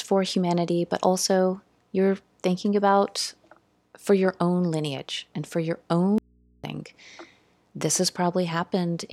for humanity, but also you're thinking about for your own lineage and for your own healing. This has probably happened